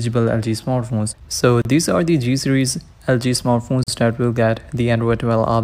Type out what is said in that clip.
eligible lg smartphones so these are the g series lg smartphones that will get the android 12